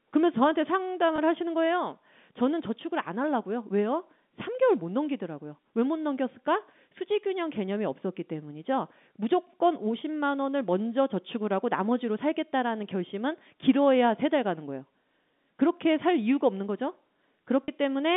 그러면서 저한테 상담을 하시는 거예요. 저는 저축을 안 하려고요. 왜요? 3개월 못 넘기더라고요. 왜 못 넘겼을까? 수지균형 개념이 없었기 때문이죠. 무조건 50만 원을 먼저 저축을 하고 나머지로 살겠다라는 결심은 길어야 세 달 가는 거예요. 그렇게 살 이유가 없는 거죠. 그렇기 때문에